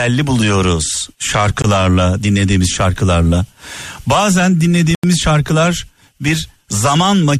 buluyoruz şarkılarla, dinlediğimiz şarkılarla. Bazen dinlediğimiz şarkılar bir zaman